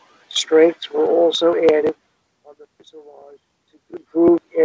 Strakes were also added on the fuselage to improve